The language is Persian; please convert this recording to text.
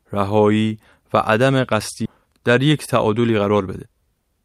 رهایی و عدم قصدیت در یک تعادلی قرار بده.